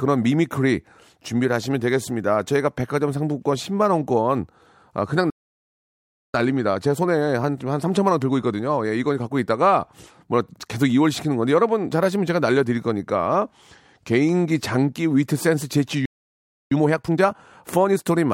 그런 미미크리 준비를 하시면 되겠습니다. 저희가 백화점 상품권 10만원권 아, 그냥 날립니다. 제 손에 한, 한 3천만 원 들고 있거든요. 예, 이거 갖고 있다가 뭐 계속 이월시키는 건데 여러분 잘하시면 제가 날려드릴 거니까 개인기 장기 위트 센스 재치 유모 해학 풍자 퍼니 스토리